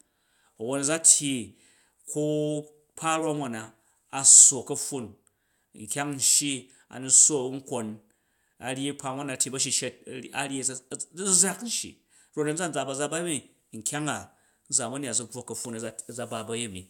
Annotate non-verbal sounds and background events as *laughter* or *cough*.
a̱won azatyyi ko kpa rwam wan na asso ka̱pffun nkyang n shyi a nu sso u nkwon a ryyi kpa wan na u tyyi ba̱shishet a nyyi *hesitation* du̱zuzrak nshyi rot a̱nzan, a̱nzana̱ a za ba mi, nkyang a zamani na zubwo ka̱pffun ni a za ba bu̱ a̱yemi,